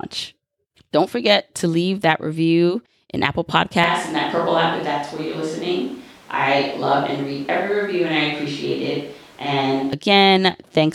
Launch. Don't forget to leave that review in Apple Podcasts and that purple app if that's where you're listening. I love and read every review and I appreciate it. And again, thanks